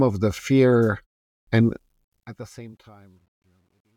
of the fear and at the same time, you know, maybe